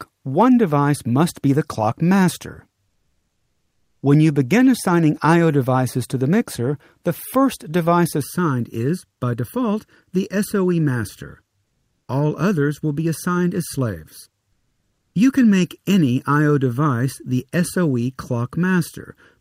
one device must be the clock master. When you begin assigning I.O. devices to the mixer, the first device assigned is, by default, the SOE master. All others will be assigned as slaves. You can make any I.O. device the SOE clock master by